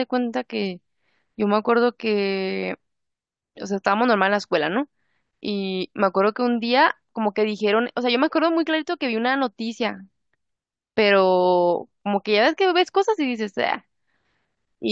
cuenta que yo me acuerdo que, o sea, estábamos normal en la escuela, ¿no? Y me acuerdo que un día como que dijeron, o sea, yo me acuerdo muy clarito que vi una noticia, pero como que ya ves que ves cosas y dices, ah, y